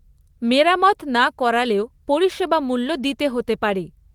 মেরামত না করালেও পরিষেবা মূ্ল্য দিতে হতে পারে।